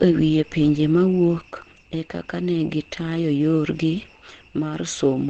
e wiye pinje mawuok e kaka ne gitayo yor gi mar somo